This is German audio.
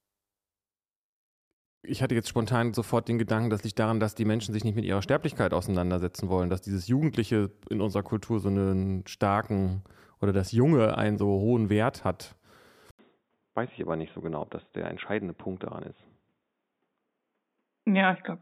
Ich hatte jetzt spontan sofort den Gedanken, das liegt daran, dass die Menschen sich nicht mit ihrer Sterblichkeit auseinandersetzen wollen, dass dieses Jugendliche in unserer Kultur so einen starken oder das Junge einen so hohen Wert hat. Weiß ich aber nicht so genau, ob das der entscheidende Punkt daran ist. Ja, ich glaube,